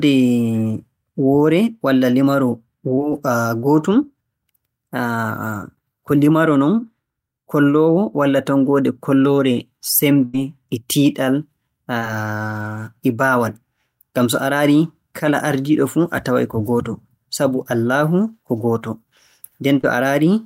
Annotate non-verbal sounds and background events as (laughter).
woore walla limaro wo- ngootum (hesitation) (noise) ko limaro non kolloowo walla tonngoode kolloore semmbe e tiiɗal, (hesitation) e baawal. Ngam so a raari kala ardiiɗo fuu gooto, sabu Allaahu ko gooto. Nden to a raari